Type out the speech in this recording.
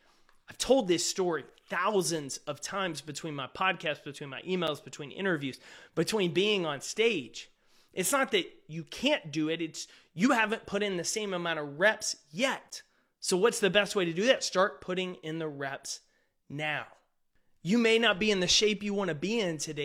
I've told this story thousands of times between my podcasts, between my emails, between interviews, between being on stage. It's not that you can't do it, it's you haven't put in the same amount of reps yet. So, what's the best way to do that? Start putting in the reps now. You may not be in the shape you want to be in today,